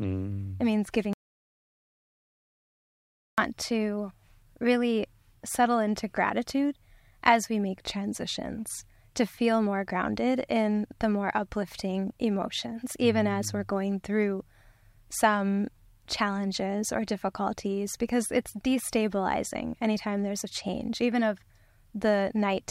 mm. it means giving want to really settle into gratitude as we make transitions to feel more grounded in the more uplifting emotions, even as we're mm. going through some challenges or difficulties, because it's destabilizing anytime there's a change, even of the night